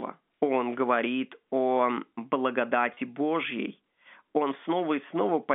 Он говорит о благодати Божьей. Он снова и снова